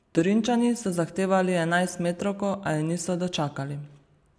Torinčani so zahtevali enajstmetrovko, a je niso dočakali.